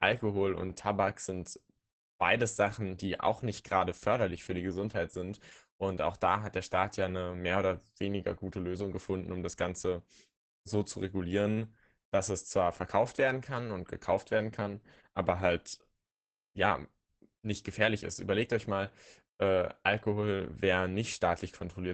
Alkohol und Tabak sind beides Sachen, die auch nicht gerade förderlich für die Gesundheit sind. Und auch da hat der Staat ja eine mehr oder weniger gute Lösung gefunden, um das Ganze so zu regulieren, dass es zwar verkauft werden kann und gekauft werden kann, aber halt ja nicht gefährlich ist. Überlegt euch mal, äh, Alkohol wäre nicht staatlich kontrolliert,